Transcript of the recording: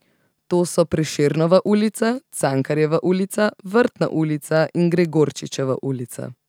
To so Prešernova ulica, Cankarjeva ulica, Vrtna ulica in Gregorčičeva ulica.